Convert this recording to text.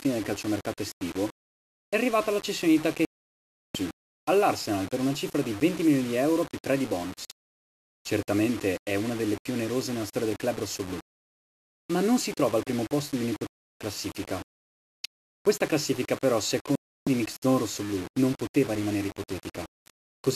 fine del calciomercato estivo, è arrivata la cessione di Takehiro Tomiyasu all'Arsenal per una cifra di 20 milioni di euro più 3 di bonus. Certamente è una delle più onerose nella storia del club rossoblù, ma non si trova al primo posto di un'ipotetica classifica. Questa classifica però, secondo di Mixed Rossoblù, non poteva rimanere ipotetica. Così